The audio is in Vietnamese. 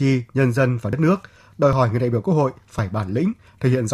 tri, nhân dân và đất nước, đòi hỏi người đại biểu Quốc hội phải bản lĩnh, thể hiện